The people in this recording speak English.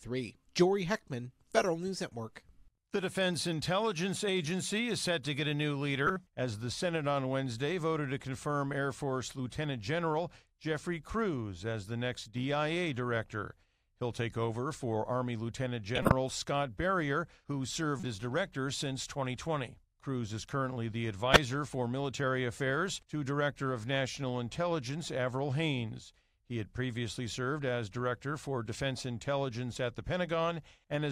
Jory Heckman, Federal News Network. The Defense Intelligence Agency is set to get a new leader as the Senate on Wednesday voted to confirm Air Force Lieutenant General Jeffrey Kruse as the next DIA director. He'll take over for Army Lieutenant General Scott Berrier, who served as director since 2020. Kruse is currently the advisor for military affairs to Director of National Intelligence Avril Haines. He had previously served as Director for Defense Intelligence at the Pentagon and